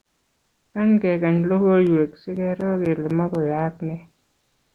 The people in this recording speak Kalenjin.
kany kekany lokoiwek sikeroo kele mokuyaak nee